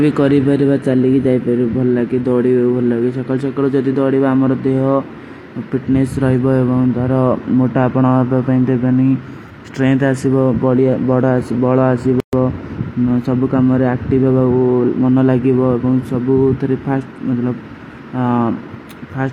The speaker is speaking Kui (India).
କରୀବାରୀ ବାଚା ଲୀଗୀ ଜାଈପେ ଭଲାକି ଦୋଡୀ ଭଲାଗୀ। ସକଲ ସକଲ ଜେଦୀ ଦୋଡୀ ବାମର ତେ ହୋ ପିଟନେଶ ରହେ ବାଈବାଂ ଦାରା ମୁଟାପନା ଆପେ ପୈଂଦେପେନୀ ଶ୍ରେଂତ ଆଶୀ ବୋଡା। ଶବ୍ବ କମରେ କରତୀ ହୈ ଵୋ ମନନା ଲେଗୀ ବୋ, ଶବ୍ବ ତରୀ ଫାସ୍ଟ